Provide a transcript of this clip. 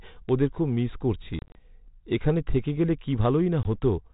ওদের খুব মিস করছি। এখানে থেকে গেলে কি ভালোই না হতো।